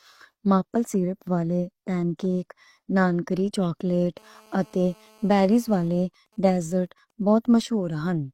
Maple syrup والے pain cake, نانائمو دے cake, chocolate اتے بیریز والی ڈیزرٹ بہت مشہور ہن۔